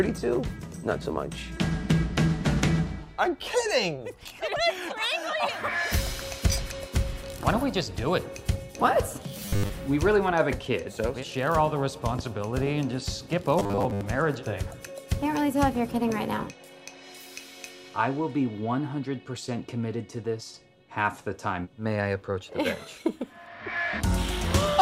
32, not so much. I'm kidding. Why don't we just do it? What? We really want to have a kid, so we share all the responsibility and just skip over the whole marriage thing. Can't really tell if you're kidding right now. I will be 100% committed to this half the time. May I approach the bench?